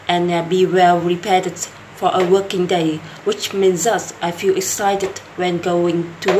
and uh, be well prepared for a working day, which means that I feel excited when going to